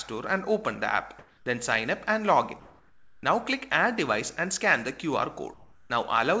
Store and open the app. Then sign up and log in. Now click add device and scan the QR code. Now allow